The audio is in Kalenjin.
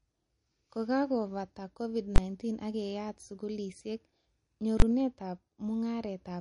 Kokakobate Covid-19 ak keyaat skulishek, nyorunetab mugaretab